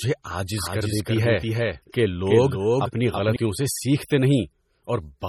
عاجز کر دیتی ہے کہ لوگ اپنی غلطیوں سے سیکھتے نہیں اور